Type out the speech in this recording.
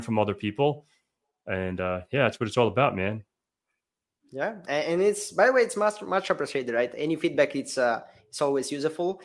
from other people. And uh yeah, that's what it's all about, man. Yeah, and it's by the way, it's much much appreciated, right? Any feedback, it's uh it's always useful,